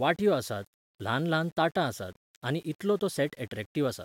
वाटयो आसात, ल्हान ल्हान ताटां आसात, आनी इतलो तो सॅट ऍट्रॅक्टिव आसा.